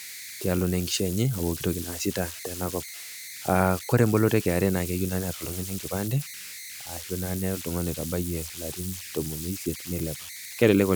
tialo naa enkishui enye opooki toki naasita tena kop. Ore emboloto e KRA naa eyeu naa neata oltung'ani enkipande, ashu naa nira oltung'ani oitabayie ilarin tomon o isiet meilepa. Kelelek